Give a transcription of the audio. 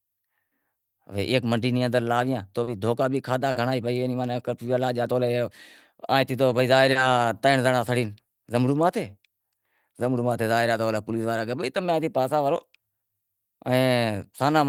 ایک منڈی میں اندر لاگیاتو دھوکا بھی تتھی گیا کرفیو لاگے گیا بھائی ہاز ترن زنرا سڑے گیا تو پہلیس واڑا کہیں بھائی تمیں پاچھا وڑو